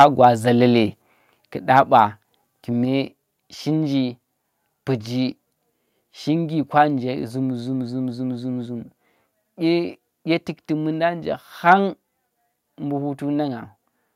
a ki gwa da zalale ku̱ ɗa ɓa ku̱me shin nJi puji, shingi kwa nje zum zum zum zum zum zum, dye, dye tu̱lti mu̱nda nje khang mbu hutu nang ngang